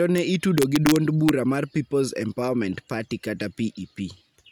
ne itudo gi duond bura mar Peoples' Empowerment Party (PEP)